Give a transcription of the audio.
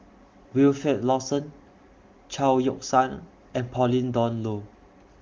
Wilfed Lawson Chao Yoke San and Pauline Dawn Loh